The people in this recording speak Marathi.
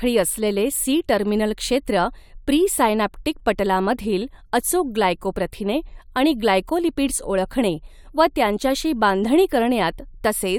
असलेले सी टर्मिनल क्षेत्र, प्रीसायनॅप्टिक पटलामधील अचूक ग्लायकोप्रथिने आणि ग्लायकोलिपिड्स ओळखणे व त्यांच्याशी बांधणी करण्यात तसेच